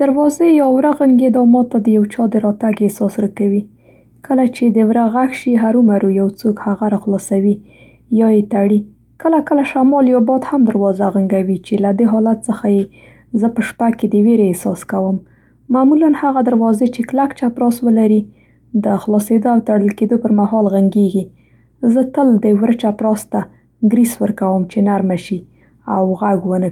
دروازې یا وره غنګېدا ماته د یو چا د راتګ احساس را کوي. کله چې د وره غږ شي هرو مرو یو څوک هغه را خلاصوي یا یې تړي. کله کله شمال یا باد هم دروازه غنګوي چې له دې حالت څخه یې زه په شپه کې د وېرې احساس کوم. معمولا هغه دروازې چې کلک چپراس ولري د خلاصېدو او تړل کېدو پر مهال غنګېږي. زه تل د وره چپراس ته ګریس ورکوم چې نرمه شي او غږ ونه